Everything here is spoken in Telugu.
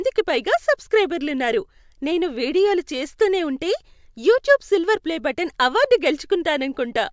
మందికి పైగా సబ్స్క్రైబర్లున్నారు. నేను వీడియోలు చేస్తూనే ఉంటే, "YouTube silver play button" award గెలుచుకుంటాననుకుంటా.